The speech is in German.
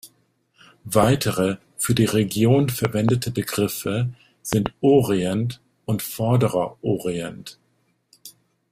Weitere für die Region verwendete Begriffe sind „Orient“ und „Vorderer Orient“.